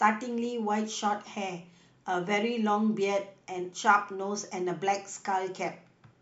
startlingly white short hair a very long beard a sharp nose and a black skull cap